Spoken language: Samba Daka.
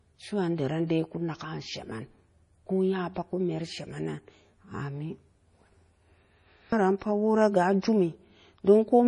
Su'uan daranide ko nalla se men koh nya pat ko mee re semen nen amin ya ran pat woo ra ga joo mee don ko